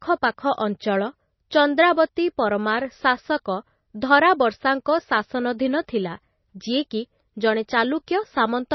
ଆଖପାଖ ଅଞ୍ଚଳ, ଚନ୍ଦ୍ରାବତୀ ପରମାର୍‌ ଶାସକ ଧରାବର୍ଷାଙ୍କ ଶାସନଧୀନ ଥିଲା, ଯିଏକି ଜଣେ ଚାଲୁକ୍ୟ